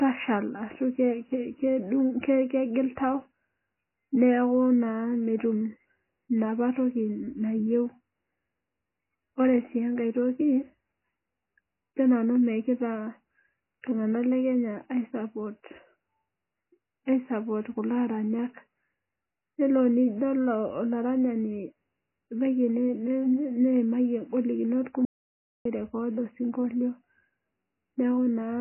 kitashal. ashu kegil tau. neeku naa metum enapa toki nayieu, ore sii enkae toki ajo nanu megirae iltunganak le Kenya ai support kulo aranyak. iyiolo tenidol olaranyani ebaiki niimayie ng'olikunot kumok ai record osinkolio. neeku